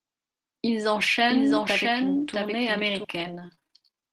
Ils enchaînent avec une tournée américaine.